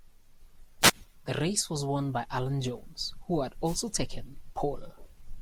The race was won by Alan Jones, who had also taken pole.